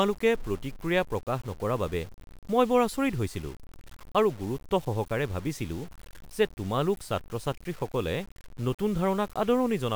তোমালোকে প্ৰতিক্ৰিয়া প্ৰকাশ নকৰা বাবে মই বৰ আচৰিত হৈছিলো আৰু গুৰুত্বসহকাৰে ভাবিছিলো যে তোমালোক ছাত্ৰ-ছাত্ৰীসকলে নতুন ধাৰণাক আদৰণি